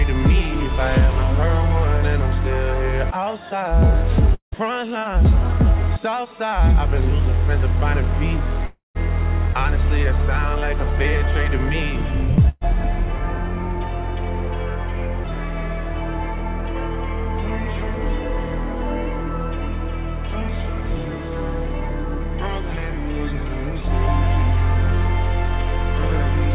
to me. If I ever heard one and I'm still here outside, front line, south side. I've been losing friends and finding peace. Honestly, that sound like a fair trade to me.